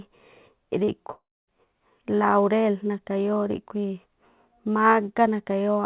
nakayóó laurel, nakayóó mágá, nakayóó